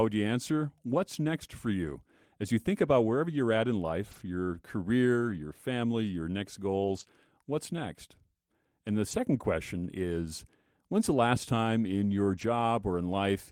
would you answer? What's next for you? As you think about wherever you're at in life, your career, your family, your next goals, what's next? And the second question is when's the last time in your job or in life